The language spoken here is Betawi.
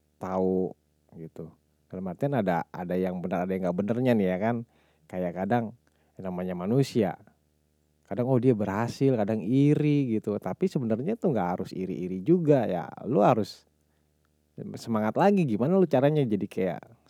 tahu gitu. Kalau maksudnya ada yang nggak benernya nih, ya kan. Kayak kadang namanya manusia, kadang oh dia berhasil, kadang iri, gitu. Tapi sebenarnya tuh nggak harus iri-iri juga, ya. Lu harus semangat lagi. Gimana lu caranya jadi kayak